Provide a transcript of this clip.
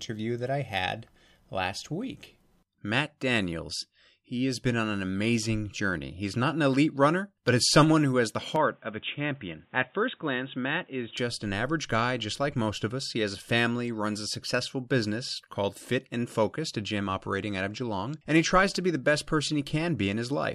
interview that I had last week. Matt Daniels he has been on an amazing journey. He's not an elite runner, but is someone who has the heart of a champion. At first glance, Matt is just an average guy, just like most of us. He has a family, runs a successful business called Fit and Focused, a gym operating out of Geelong, and he tries to be the best person he can be in his life.